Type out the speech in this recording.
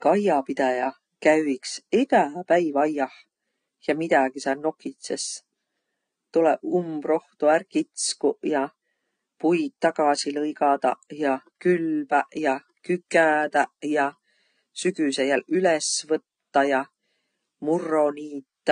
aiapidäja käü iks egä päiv aiah ja midägi sääl nokitsõs. Tulõ umbrohto är kitskuq ja puid tagasi lõigadaq ja külbäq ja kükädäq ja sügüse jälq üles võttaq ja murro niitäq.